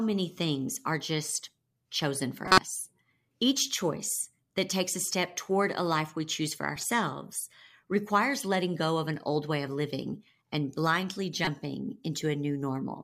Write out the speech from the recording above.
many things are just chosen for us. Each choice that takes a step toward a life we choose for ourselves requires letting go of an old way of living and blindly jumping into a new normal.